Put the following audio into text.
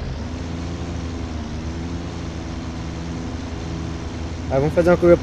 Aí vamos fazer uma curva